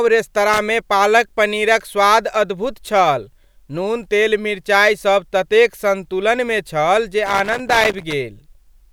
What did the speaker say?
रेस्तराँमे पालक पनीरक स्वाद अद्भुत छल, नून तेल मिरचाइ सब ततेक सन्तुलनमे छल जे आनन्द आबि गेल।